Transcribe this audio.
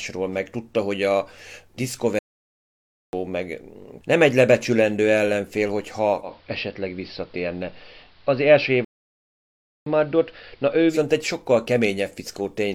meg tudta, hogy a Discovery-ről szó, meg nem egy lebecsülendő ellenfél, hogyha esetleg visszatérne. Az első évadban Mardot, na ő viszont egy sokkal keményebb fickó